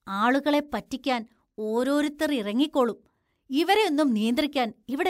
ആളുകളെ പറ്റിക്കാന്‍ ഓരോരുത്തര്‍ ഇറങ്ങിക്കോളും, ഇവരെയൊന്നും നിയന്ത്രിക്കാന്‍